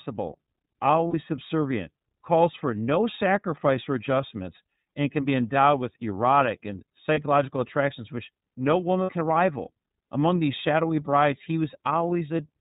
accessible, always subservient, calls for no sacrifice or adjustments and can be endowed with erotic and psychological attractions which no woman can rival. Among these shadowy brides, he was always